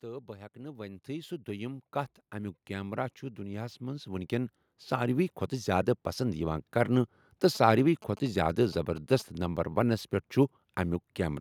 تہٕ بہٕ ہٮ۪کہٕ نہٕ ؤنتھٕے سُہ دوٚیِم کَتھ اَمیُک کیمرا چھُ دُنیاہس منٛز وُںکٮ۪ن ساروٕے کھۄتہٕ زیادٕ پَسنٛد یِوان کَرنہٕ تہٕ ساروٕے کھۄتہٕ زیادٕ زَبردس نمبر وَنَس پٮ۪ٹھ چھُ اَمیُٚک کیمرا